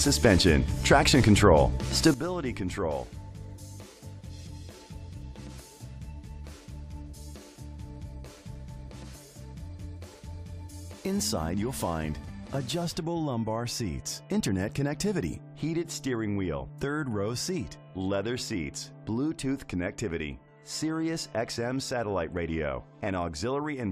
suspension, traction control, stability control, Inside, you'll find adjustable lumbar seats, internet connectivity, heated steering wheel, third row seat, leather seats, Bluetooth connectivity, Sirius XM satellite radio, and auxiliary